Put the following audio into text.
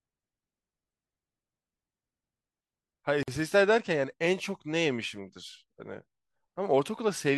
Hayır istatistiksel derken yani en çok ne yemişimdir. Hani, ama ortaokulda sevdiğim